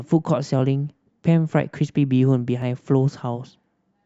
food court selling pan fried crispy Bee Hoon behind Flo's house